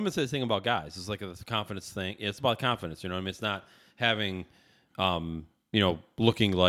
say the thing about guys. It's like a confidence thing. It's about confidence. You know, I mean, it's not having, um, you know, looking